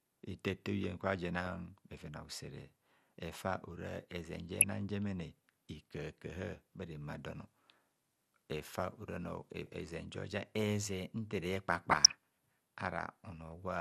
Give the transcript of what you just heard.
etata uyang kwaje enan bheven a'usere. Efa ora ezen je nam jemene ekahakaha bharemadon, efa ora ezen joja eze nterekpakpa ara onor